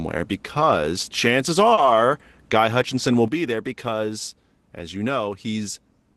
because chances are Guy Hutchinson will be there because, as you know, he's